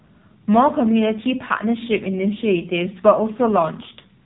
more community partnership initiatives were also launched